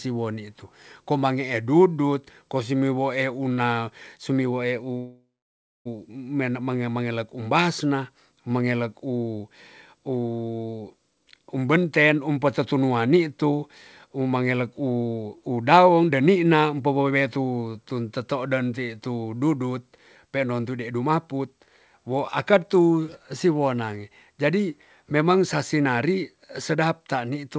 nitu. koman ngee dudut kosi miwoe uno sumiwoe u mene- menge- mengelek umbasna, mengelek u- u umbenten um petutua nitu. um mangelek u- u daong denikna mpepe wetu tun teto dan ti tu dudut pe endon tu dei dumaput, wo akat tu siwon nange. jadi memang sa sinari sedap tan nitu